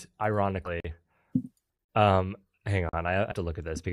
ironically. Um, hang on, I, I to look at this because